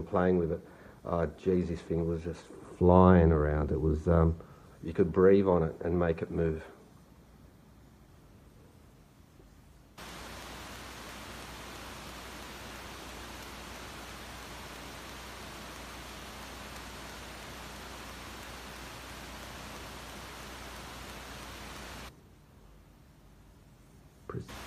and playing with it, oh, geez, his finger was just flying around. It was, um, you could breathe on it and make it move.